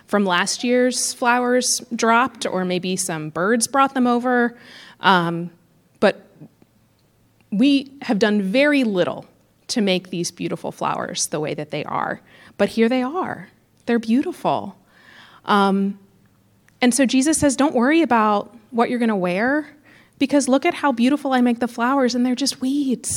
from last year's flowers dropped, or maybe some birds brought them over. Um, but we have done very little to make these beautiful flowers the way that they are. But here they are. They're beautiful. Um, and so Jesus says, Don't worry about what you're going to wear because look at how beautiful I make the flowers, and they're just weeds.